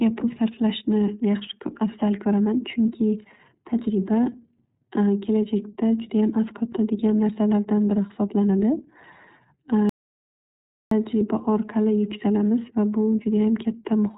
pul sarflashni yaxshi ko'- afzal ko'raman. Chunki tajriba kelajakda judayam as qotadigan narsalalrdan biri hisoblanadi. tajriba orqali yuksalamiz va bu judayam katta